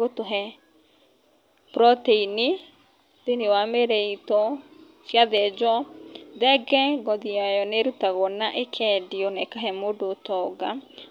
gũtũhe protĩini thĩiniĩ wa mĩĩrĩ itũ ciathinjwo. Thenge, ngothi yaayo nĩĩrutagwo na ĩkendio na ĩkahe mũndũ ũtonga